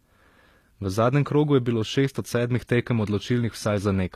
V zadnjem krogu je bilo šest od sedmih tekem odločilnih vsaj za